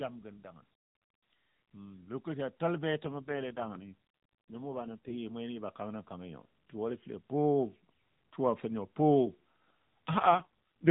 gamgən dagən. lokaci a təl betəmɔ bele degəni nən mʊba nən tɨ mweni ba kang nən kangi suwale fəlen buuf suwa fou nyo buuf a'a da